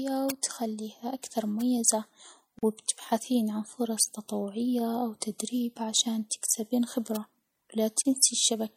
وتخليها أكثر مميزة، وبتبحثين عن فرص تطوعية وتدريب عشان تكسبين خبرة، ولا تنسي الشبكات